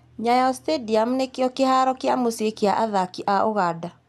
Nyayo stadium nĩkĩo kĩharo kĩa mũciĩ kĩa athaki a Ũganda